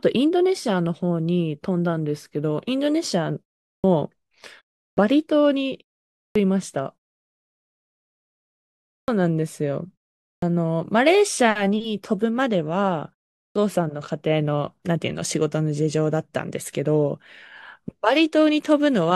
インドネシアの方に飛んだんですけど、インドネシアのバリ島にびました。うなんですよ。あの、マレーシアに飛ぶまでは、父さんの家庭の、なんていうの、仕事の事情だったんですけど、バリ島に飛ぶの